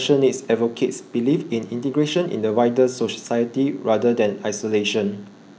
needs advocates believe in integration in the wider society rather than isolation